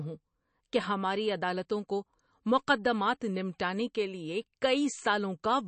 ہوں کہ ہماری عدالتوں کو مقدمات نمٹانے کے لیے کئی سالوں کا